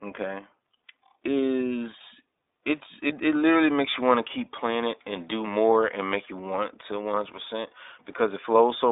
okay, is it's it, it literally makes you want to keep playing it and do more and make you want to 100% because it flows so